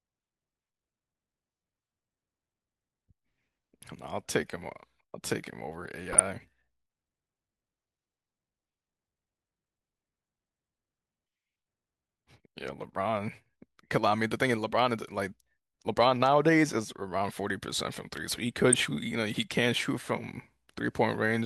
I'll take him. o- I'll take him over AI. Yeah, LeBron. Cause I mean, the thing is, LeBron is like LeBron nowadays is around 40% from three. So he could shoot, you know, he can shoot from three-point range.